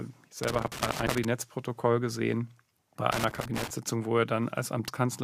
ich selber habe mal ein Kabinettsprotokoll gesehen bei einer Kabinettssitzung, wo er dann als amtierender Bundeskanzler